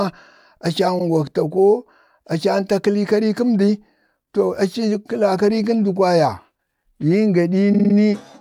koo acan ta kəli karəkəndi, to aci kəla karii kəndi kwaya yim gaɗi ni,